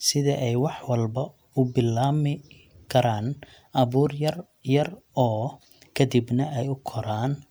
sida ay wax walba u bilaabmi karaan abuur yar yar oo, kadibna ay u koraan